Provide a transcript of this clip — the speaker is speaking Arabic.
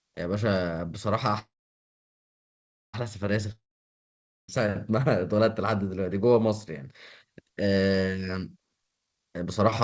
يا باشا بصراحة أحلى سفرية سافرتها ساعة ما اتولدت لحد دلوقتي جوه مصر يعني آه، بصراحة